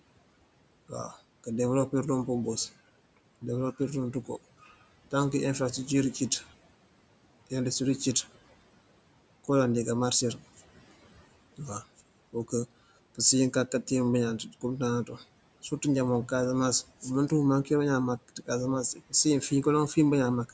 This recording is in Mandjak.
waw. Kadewëlopir ţun pëboos kadewëlopir ţun ţëko tanke enfërakëţíţir cíţ endisëturi cíţ koolan díka marësir waw. Pësiyën kaka teen bañaan ţí ţëko ţëmënţandana ţun sirëtú ţí njá moon kasamans. Pësiyën afin kaloŋ këfin bañaan mak